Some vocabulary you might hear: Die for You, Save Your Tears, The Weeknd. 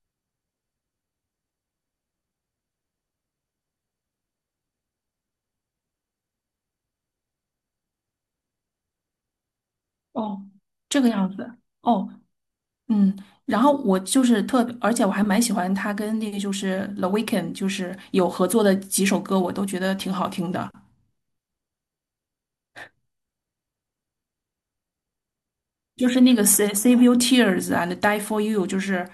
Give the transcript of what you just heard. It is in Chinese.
哦，这个样子。哦，嗯，然后我就是特别而且我还蛮喜欢他跟那个就是 The Weeknd，就是有合作的几首歌，我都觉得挺好听的。就是那个 Sa- Save Your Tears and Die for You，就是